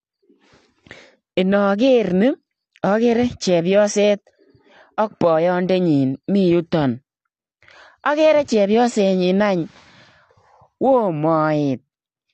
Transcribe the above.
Inager nii agere chepyoseet ak boyoondenyiin Mii yutoon agere chepyoseet nyiin aaany wooh moet